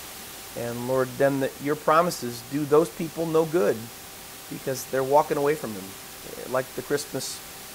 And Lord, then your promises do those people no good because they're walking away from him. Eh, like the Christmas